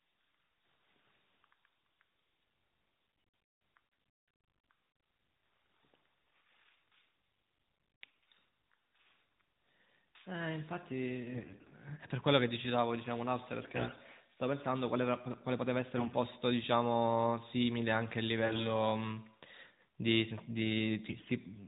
Eh, infatti è per quello che ti citavo, diciamo, l'Austria, perché stavo pensando quale, tra- quale poteva essere un posto, diciamo, simile anche a livello mh, di, sen- di- ti- sti-